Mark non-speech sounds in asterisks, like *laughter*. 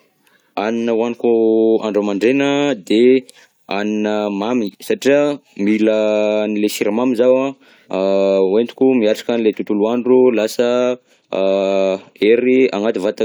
hanina hohaniko andro a mandraina de hanina mamy satria mila anle siramamy zaho an, *hesitation* hoentiko miatrika anle tontolo andro, lasa *hesitation* hery agnaty